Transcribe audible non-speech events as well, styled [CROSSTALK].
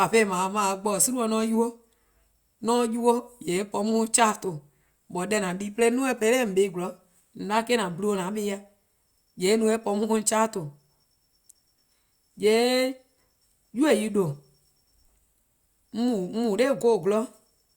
Pape :dao' :mor or-: 'on mor-: :mor :a gbun-dih :gwie:'i :onr 'on 'ye or, :mor 'on 'ye-or :yee' eh po 'on kehleh :ton. :mor deh :an di-a 'de :duo-eh po-eh nor :on buh 'zorn :on 'da eh-: :an dle an buh+-dih, :yee' eh no-eh eh po 'on keleh :ton. :yee' 'yu yu :due', [HESITATION] 'on mu 'nor 'goo: :gwlor